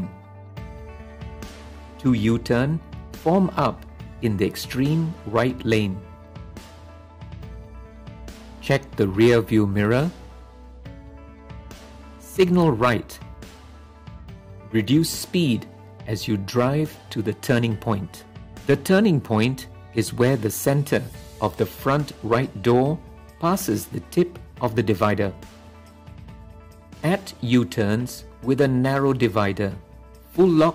To U-turn, form up in the extreme right lane. Check the rear view mirror. Signal right. Reduce speed as you drive to the turning point. The turning point is where the center of the front right door passes the tip of the divider. At U-turns with a narrow divider, full lock